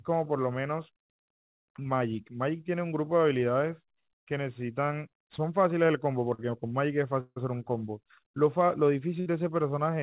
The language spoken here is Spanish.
como por lo menos Magic. Magic tiene un grupo de habilidades que necesitan, son fáciles el combo, porque con Magic es fácil hacer un combo. Lo, fa- lo difícil de ese personaje